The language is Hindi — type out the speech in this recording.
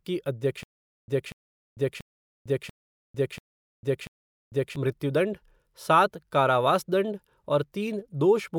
की अध्यक्षता मृत्यु दण्ड, सात कारावास दण्ड और तीन दोषमुक्ति